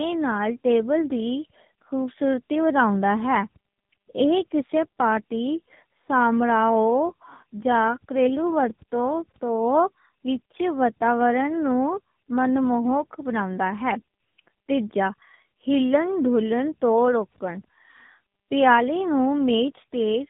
نال ٹیبل دی خوشصورتی وڈاؤندا ہے۔ ایہ کسے پارٹی، سماروں یا گھریلو ورتوں وچ ماحول نوں من موہک وڈاؤندا ہے۔ تیجا، ہلن دُھلن روکنا، پیالے نوں میز تے